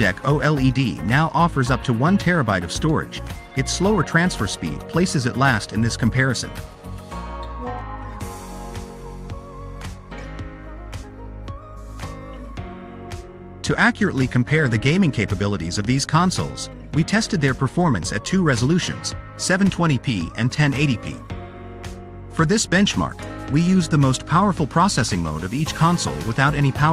Deck OLED now offers up to 1TB of storage, its slower transfer speed places it last in this comparison. To accurately compare the gaming capabilities of these consoles, we tested their performance at two resolutions, 720p and 1080p. For this benchmark, we used the most powerful processing mode of each console without any power